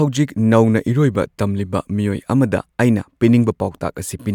ꯍꯧꯖꯤꯛ ꯅꯧꯅ ꯏꯔꯣꯏꯕ ꯇꯝꯂꯤꯕ ꯃꯤꯑꯣꯏ ꯑꯃꯗ ꯑꯩꯅ ꯄꯤꯅꯤꯡꯕ ꯄꯥꯎꯇꯥꯛ ꯑꯁꯤ